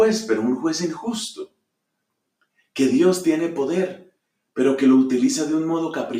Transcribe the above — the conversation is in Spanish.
juez, pero un juez injusto. Que Dios tiene poder, pero que lo utiliza de un modo